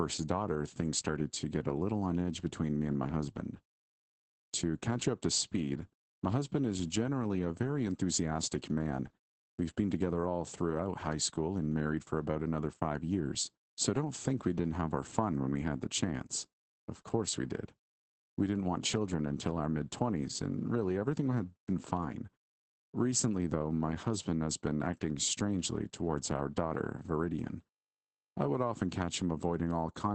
first daughter, things started to get a little on edge between me and my husband. To catch up to speed, my husband is generally a very enthusiastic man We've been together all throughout high school and married for about another five years, so don't think we didn't have our fun when we had the chance. Of course we did. We didn't want children until our mid 20s, and really everything had been fine. Recently, though, my husband has been acting strangely towards our daughter, Viridian. I would often catch him avoiding all